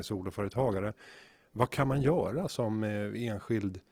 med soloföretagare. Vad kan man göra som eh, enskild